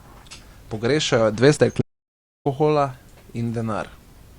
Pogrešajo dve steklenici alkohola in denar.